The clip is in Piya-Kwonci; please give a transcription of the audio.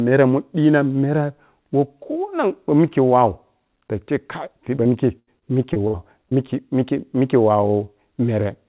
were mun dii na mwere woh konong ɓou mikkei wawo toh tah teb kai sibba mikkei-mikkei wawo-mikei mikke-mikke wawo